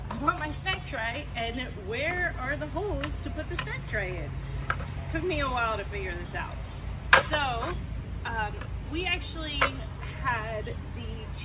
I bought my snack tray, and where are the holes to put the snack tray in? took me a while to figure this out. So, um, we actually had the